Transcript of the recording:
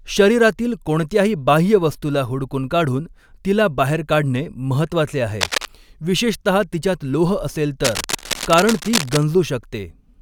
शरीरातील कोणत्याही बाह्य वस्तूला हुडकून काढून तिला बाहेर काढणे महत्वाचे आहे, विशेषतहा तिच्यात लोह असेल तर, कारण ती गंजू शकते.